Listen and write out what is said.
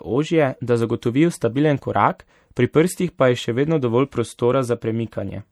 ožje, da zagotovijo stabilen korak, pri prstih pa je še vedno dovolj prostora za premikanje.